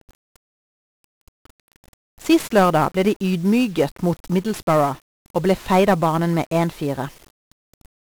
Sist lørdag ble de ydmyket mot Middlesbrough, og ble feid av banen med 1-4.